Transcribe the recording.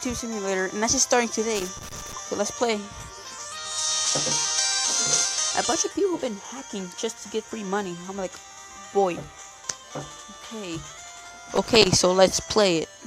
YouTube Simulator, and that's just starting today. So let's play. A bunch of people have been hacking just to get free money. I'm like, boy. Okay. Okay, so let's play it.